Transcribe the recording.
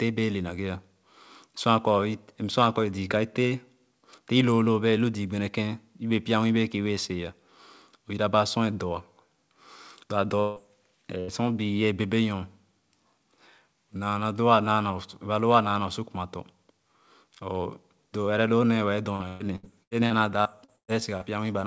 tẽ bẽẽle nagẽa m sua kor tẽlloolõõ beele a yebe piamvii bẽẽ kiowee aseeya kẽe sa o yiiraba sor a dõ aa loo adõ sa o naana pie saie iwẽẽ